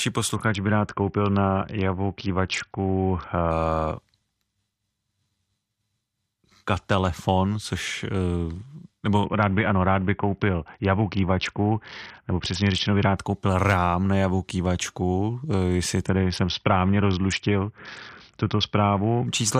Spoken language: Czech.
posluchač by rád koupil na javu kývačku eh, teďka telefon, což eh, nebo rád by, ano, rád by koupil javu kývačku, nebo přesně řečeno by rád koupil rám na javu kývačku, eh, jestli tady jsem správně rozluštil tuto zprávu. Číslo